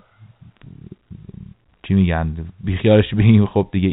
چی میگن بیخیالش بگیم خب دیگه